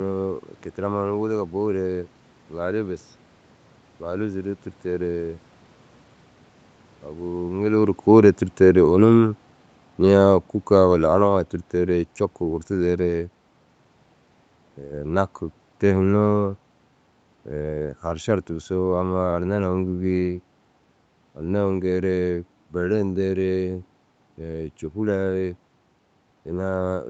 kôi te ru ammaa wuduga buu re ŋailuu bes. Ŋaili ziruu tûrtee re agu ŋiluu ru kuu re tûrteere ônum niya kûkaa walla aruwaa tûrteere copu gurtideere nakig. Te hinnoo haršar tigisoo ammaa arna na mûkugii. Arna ûŋgeere bereyindeere côfuraa ye ina